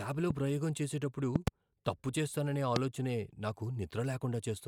ల్యాబులో ప్రయోగం చేసేటప్పుడు తప్పు చేస్తాననే ఆలోచనే నాకు నిద్రలేకుండా చేస్తోంది.